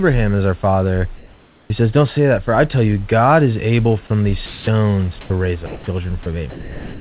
abraham as our father he says don't say that for i tell you god is able from these stones to raise children from